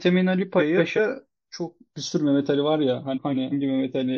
Emin Ali Paşa'yı çok bir sürü Mehmet Ali var ya hani hangi Mehmet Ali